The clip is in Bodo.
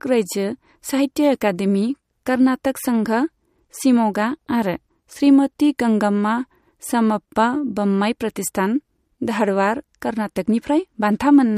रायजो साहित्य एकादेमी, कर्नाटक संघ, शिम'गा आरो श्रीमती गंगाम्मा स'मप्पा ब'म्माइ प्रतिष्ठान, धारवाड़, कर्नाटकनिफ्राय बान्था मोननो